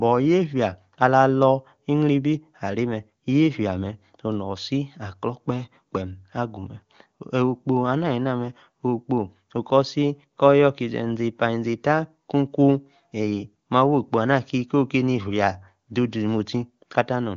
bool, yeifia, alori. iyri-bi areg-mme, yeifia, amem, nor-si, aklor-okpehe, kpem ahu-mme, okpo, ana, ali-si-namme, okpo, okor. si, kuu yor-iai-epa, izie-atta, kun, ku, eyie, amma, awo-okpo ana, aki, ko-oh, keni, fia, do-do, ofie, katah, nom